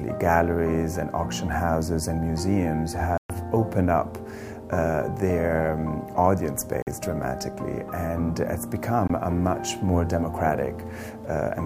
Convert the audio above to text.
Galleries and auction houses and museums have opened up uh, their um, audience base dramatically and it's become a much more democratic uh,